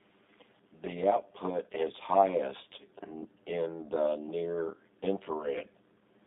The output is highest in the near infrared.